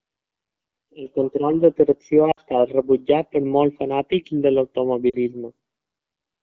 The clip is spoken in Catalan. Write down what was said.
El control de tracció ha estat rebutjat per molts fanàtics de l'automobilisme.